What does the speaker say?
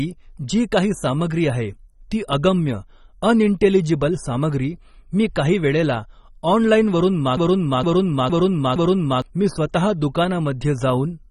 जी काही सामग्री आहे ती अगम्य अनइंटेलिजिबल सामग्री मी काही वेळेला ऑनलाईनवरून मागवते मी स्वतः दुकानामध्ये जाऊन